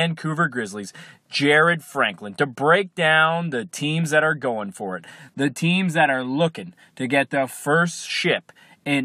Vancouver Grizzlies, Jared Franklin, to break down the teams that are going for it, the teams that are looking to get the first ship in